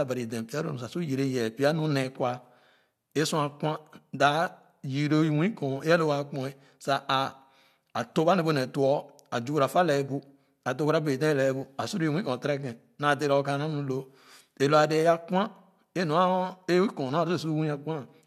bari dem pya lo my sa yɛrɛ pya mi nee kwa é sor akwan daa yii loo muii kɔɔn é alo waa kpoah sa aa a tuba ne nɔr tuuo sa aa zuirra fi lɛɛ bu aa togara bɛɛ lɛɛ ceɛ bu a su lo i nwii kɔɔn terekèn naa dé lorgur kaana ni loo é wa le akwan é nwa kɔɔn nɔr a lu wɛɛ su nwii a kwan